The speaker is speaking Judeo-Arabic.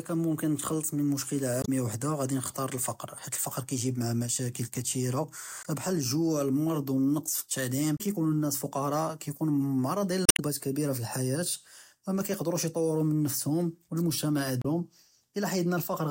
כאן מומכן נתכלץ מן מושכּילה עאלמיה וחדה ראדי נכתאר אלפקר חית אלפקר כיג׳יב מעאה מושאכּל כתירה בחאל אלג׳וע, אלמרד וונקץ פי אלתעלים, כיכונו אלנאס פקרא כיכונו מערצ׳ין לצעובאת כבירא פי אלחיאת ומא כיכדרוש יטוורו מן נפסהום ומן מוג׳תמאעת דיאלهوم, אלא חיידנא אלפקר